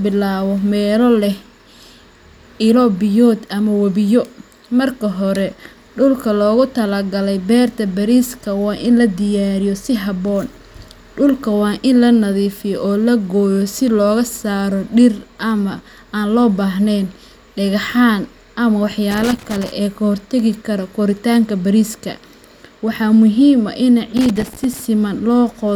bilaabo meelo leh ilo biyood ama wabiyo. Marka hore, dhulka loogu talagalay beerta bariiska waa in la diyaariyo si habboon. Dhulka waa in la nadiifiyaa oo la gooyaa si looga saaro dhir aan loo baahnayn, dhagxaan, ama waxyaabaha kale ee ka hortagi kara koritaanka bariiska. Waxaa muhiim ah in ciidda si siman loo qodo